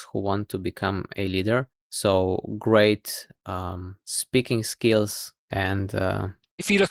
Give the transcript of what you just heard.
who want to become a leader. So great um, speaking skills and. Uh... if you look